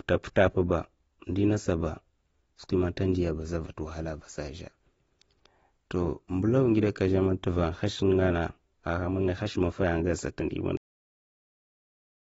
ngèchè ba azazhè azbi, mbèlauhi tèva man nga hash maffay anga gada ndi di man